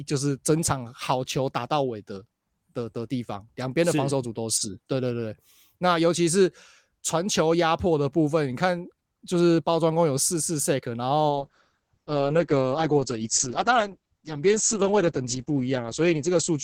就是整场好球打到尾的的的地方，两边的防守组都是对对对，那尤其是传球压迫的部分，你看就是包装工有四次 s i c k 然后呃那个爱国者一次啊，当然两边四分位的等级不一样啊，所以你这个数